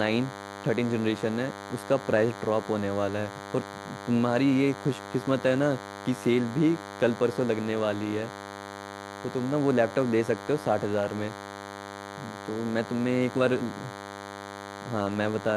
nine thirteen generation है उसका price drop होने वाला है और तुम्हारी ये खुशकिस्मत है ना कि सेल भी कल परसों लगने वाली है तो तुम ना वो लैपटॉप ले सकते हो साठ हजार में तो मैं तुम्हें एक बार हाँ मैं बता